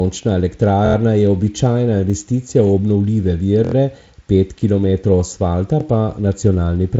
Sončna elektrarna je običajna investicija v obnovljive vire, pet kilometrov asfalta pa nacionalni